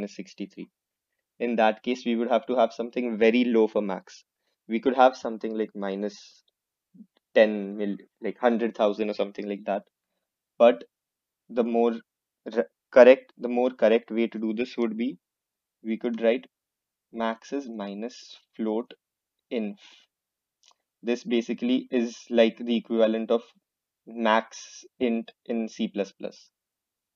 63? In that case, we would have to have something very low for max. We could have something like minus 10 mil, like 100,000 or something like that. But the more correct, the more correct way to do this would be we could write max is minus float inf this basically is like the equivalent of max int in C++.